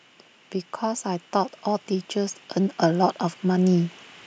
because I thought all teachers earned A lot of money